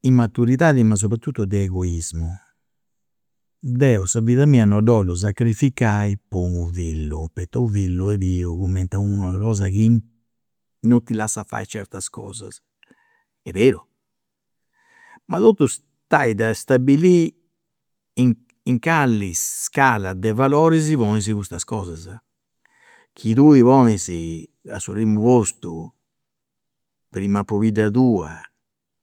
immaturidadi, ma soprattutto de egoismu, deu sa vida mia non dd'ollu sacrificai po unu fillu, poita unu fillu est biu cumenti una cosa chi non ti lassat fai certas cosas. Est beru, ma totu stai a stabilì in in cali scala de valoris ponis custas cosas. Chi tui ponis a su primu postu prima a pobidda tua